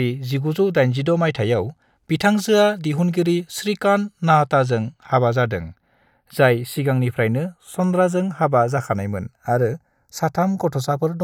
1986 मायथाइयाव, बिथांजोआ दिहुनगिरि श्रीकांत नाहटाजों हाबा जादों, जाय सिगांनिफ्रायनो चंद्राजों हाबा जाखानायमोन आरो सा-3 गथ'साफोर